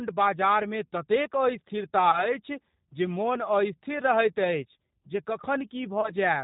बाजारमे ततेक अस्थिरता अछि जे मोन अस्थिर रहैत अछि जे कखन की भऽ जायत।